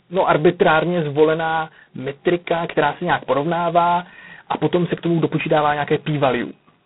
no arbitrárně zvolená metrika, která se nějak porovnává a potom se k tomu dopočítává nějaké p-value. Mm-hmm.